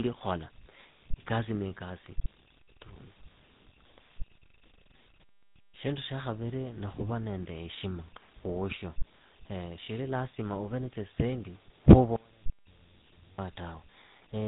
khola. Shindu shya khaviri ni khuva na heshima khu woosho. Shiili lazima uve na tsisendi khuvole tawe.